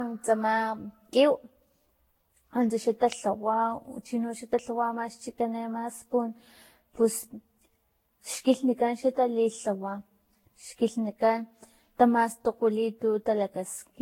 tsama kiw antsa xa talhawa chinoxa ta tlawa xchikan ama spun pus xkilhnikan xla talilhawa xkilhnikan tamastokgwili tu talakaskin